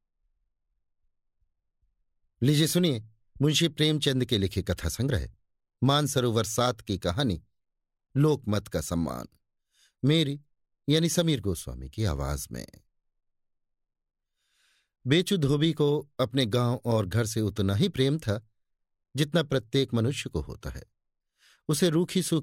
लीजिए सुनिए मुंशी प्रेमचंद के लिखे कथा संग्रह मानसरोवर सात की कहानी लोकमत का सम्मान मेरी यानी समीर गोस्वामी की आवाज में बेचू धोबी को अपने गांव और घर से उतना ही प्रेम था जितना प्रत्येक मनुष्य को होता है उसे रूखी